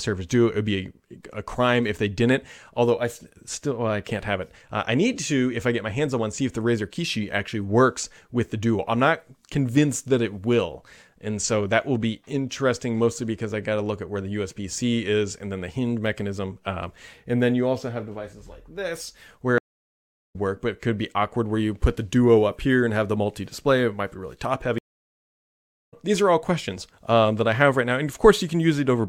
Surface Duo. It would be a, a crime if they didn't, although I still, well, I can't have it. Uh, I need to, if I get my hands on one, see if the Razer Kishi actually works with the Duo. I'm not convinced that it will. And so that will be interesting, mostly because I got to look at where the USB C is and then the hinge mechanism. Um, and then you also have devices like this where work, but it could be awkward where you put the Duo up here and have the multi display. It might be really top heavy. know. These are all questions um, that I have right now. And of course, you can use it over